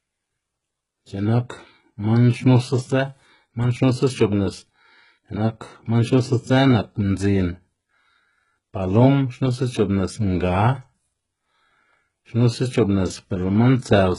X̱i nak man xnusa sdzë man xnusa xc̲h̲o'bnis x̱i'k nak man xnusa sdzë nak mdzin, palom xnusa xc̲h̲o'bnis, nga xnusa xc̲h̲o'bnis ber lë' man tsëw